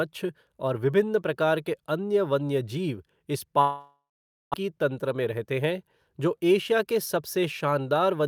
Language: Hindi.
और विभिन्न प्रकार के अन्य वन्यजीव इस तंत्र में रहते हैं, जो एशिया के सबसे शानदार